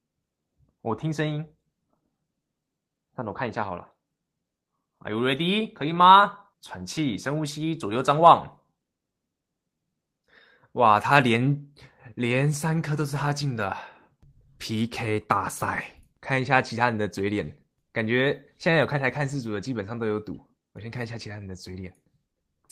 我听声音，上我看一下好了。Are you ready？可以吗？喘气，深呼吸，左右张望。哇，他连连三颗都是他进的 PK 大赛，看一下其他人的嘴脸，感觉现在有开台看四组的基本上都有赌。我先看一下其他人的嘴脸，